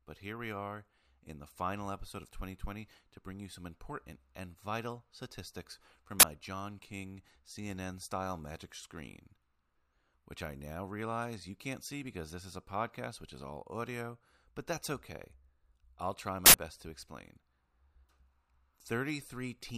but here we are in the final episode of 2020 to bring you some important and vital statistics from my John King CNN style magic screen, which I now realize you can't see because this is a podcast which is all audio, but that's okay. I'll try my best to explain. 33 teen